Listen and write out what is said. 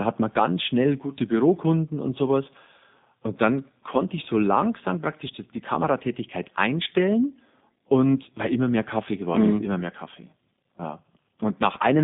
hat man ganz schnell gute Bürokunden und sowas. Und dann konnte ich so langsam praktisch die Kameratätigkeit einstellen. Und weil immer mehr Kaffee geworden mhm. ist, immer mehr Kaffee. Ja. Und nach eineinhalb